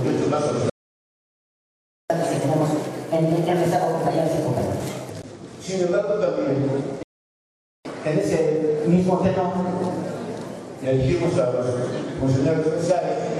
plazas que tenemos en, el estado compañeros y compañeros. Sin embargo, también en ese mismo tema le dijimos a los funcionarios empresarios